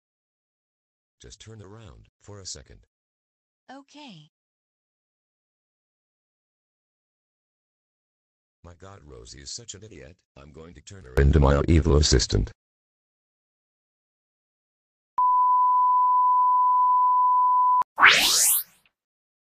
Just turn around, for a second. Okay. My god Rosie is such an idiot, I'm going to turn her into my evil assistant.